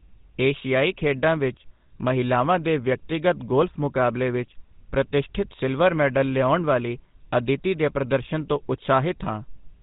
ਏਸ਼ਿਆਈ ਖੇਡਾਂ ਵਿੱਚ ਮਹਿਲਾਵਾਂ ਦੇ ਵਿਅਕਤੀਗਤ ਗੋਲਫ ਮੁਕਾਬਲੇ ਵਿੱਚ ਪ੍ਰਤਿਸ਼ਠਿਤ ਸਿਲਵਰ ਮੈਡਲ ਲਿਆਉਣ ਵਾਲੀ ਅਦਿਤੀ ਦੇ ਪ੍ਰਦਰਸ਼ਨ ਤੋਂ ਉਤਸ਼ਾਹਿਤ ਹਾਂ।